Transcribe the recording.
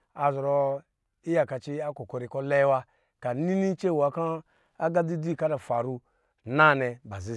a zɔrɔ iyakaci iya koko ri kɔ lɛɛ wa ka nini cɛwa kɔ aqa dzi dzi kɔ adu faro naa nɛ ba zizi